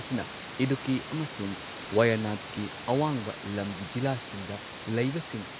ꯑꯁꯤꯅ ꯏꯗꯨꯛꯀꯤ ꯑꯃꯁꯨꯡ ꯋꯥꯌꯥꯅꯥꯗꯀꯤ ꯑꯋꯥꯡꯕ ꯂꯝꯒꯤ ꯖꯤꯂꯥꯁꯤꯡꯗ ꯂꯩꯕꯁꯤꯡ